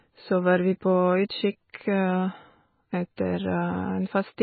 Så var vi på utkikk etter en fast